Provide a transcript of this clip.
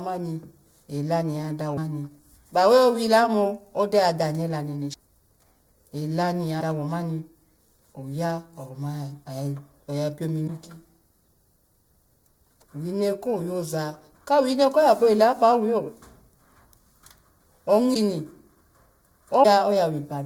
mani ela ni nyya dawo mani ba wai owi la mbo odoi ya dane ela neneshi ela ni nyya dawo mani, oya awo ma ya a pyominyo owikyi wine ko yoza ka wine ko yabo yi lapawu yo, ongi ikyini, owo oyaya awepa